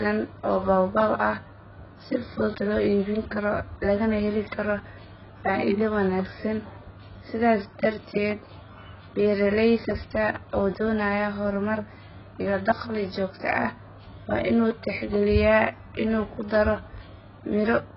filan oo papaw ah, si fudud loo iibin karo lagana heli karo faa’iido wanaagsan. Sidaas darteed, beeraley kasta oo doonaya horumar iyo dakhli joogto ah waa inuu tixgeliyaa inuu ku daro miro